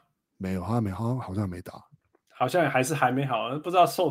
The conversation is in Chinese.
没有，他没，他好像没打。好像也还是还没好，不知道受